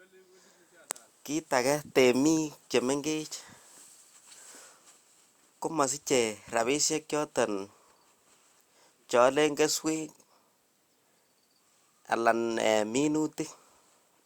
. Kit age temik chemengech komosiche rabisiechoton cheolen keswek alan ee minutik.